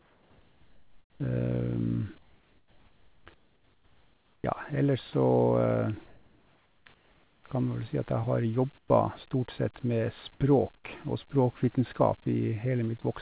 Ja, ellers så kan vi vel si at jeg har jobba stort sett med språk og språkvitenskap i hele mitt